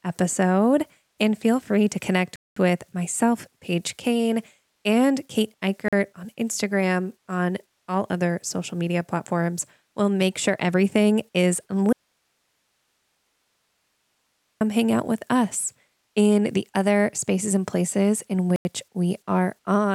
episode and feel free to connect with myself, Paige Kane, and Kate Ikert on Instagram, on all other social media platforms. We'll make sure everything is linked come hang out with us in the other spaces and places in which we are on.